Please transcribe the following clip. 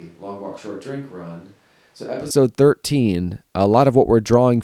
Long Walk Short Drink run. So, episode 13, a lot of what we're drawing